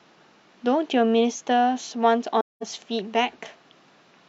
don't your ministers want honest feedback